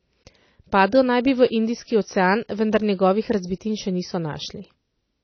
Padlo naj bi v Indijski ocean, vendar njegovih razbitin še niso našli.